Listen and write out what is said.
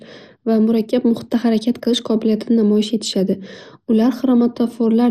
va murakkab muhitda harakat qilish qobiliyatini namoyish etishadi. Ular xromotoforlar